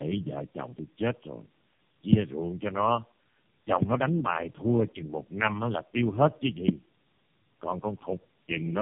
hãy vợ chồng tôi chết rồi chia ruộng cho nó chồng nó đánh bài thua chừng một năm là tiêu hết chứ gì còn con thục chừng nó